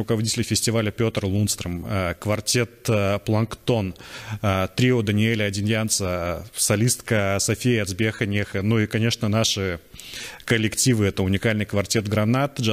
руководитель фестиваля Петр Лунстром, э, квартет э, Планктон, э, трио Даниэля Одиньянца, солистка София Ацбеха-Неха, ну и, конечно, наши коллективы. Это уникальный квартет «Гранат»,